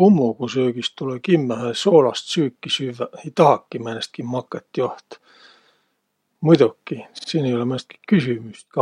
Hummogusöögis tulõ kimmähe soolast süüki süvväq. Ei tahaki määnestki makõt joht. Muidoki, siin ei olõq määnestki küsümüst kah.